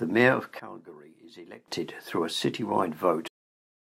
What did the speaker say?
The mayor of Calgary is elected through a citywide vote